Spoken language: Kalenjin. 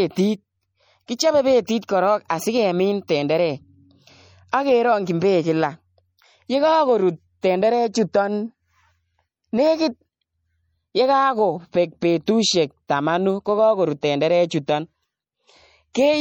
betit kichobe betit korok asikemin tenderek akerongji beek kila yekakorut tenderechuton nekit yekekobek betusiek tamanu kokakorur tenderechutok keib